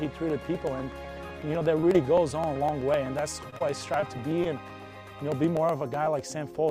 he treated people, and you know that really goes on a long way, and that's who I strive to be. And you know, be more of a guy like Sam Foltz, you